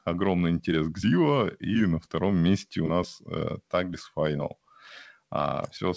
огромный интерес к Zio, и на втором месте у нас э, Tagless Final. А все